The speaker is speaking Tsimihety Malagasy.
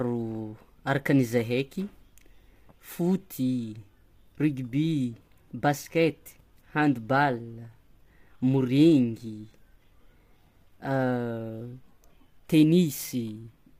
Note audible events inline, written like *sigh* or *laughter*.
maro arakan'izay heky, foty, rugby, baskety, hand ball, morengy, *hesitation* tennis